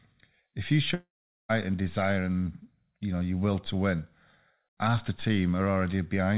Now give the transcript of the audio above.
if you show fight and desire and you know your will to win, half the team are already behind